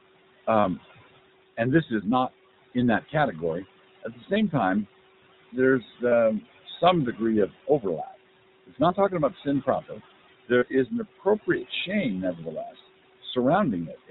Um, and this is not in that category. At the same time, there's uh, some degree of overlap. It's not talking about sin proper. There is an appropriate shame, nevertheless, surrounding it